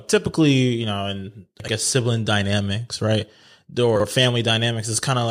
typically, you know, and I guess sibling dynamics, right? Or family dynamics is kind of